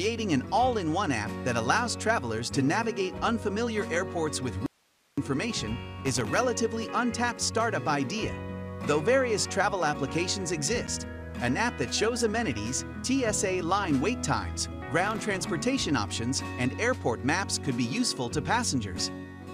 creating an all-in-one app that allows travelers to navigate unfamiliar airports with information is a relatively untapped startup idea. Though various travel applications exist, an app that shows amenities, TSA line wait times, ground transportation options, and airport maps could be useful to passengers.